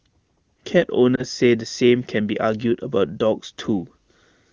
cat owners say the same can be argued about dogs too